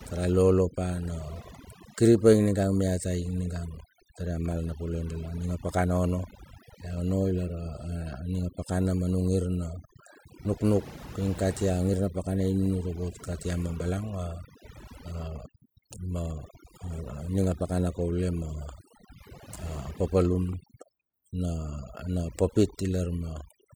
Tar a lolopa na kiripa ningang mia tia ningang tar ya mal na poloi dala. Ning a pakana onno ya onno i lar a ning a pakana ma hung ngir na nuknuk ing katia ngir na pakana i nunure vot katia ma batang a a ma ning a pakana kaule ma a a papalum na papit ilar ma.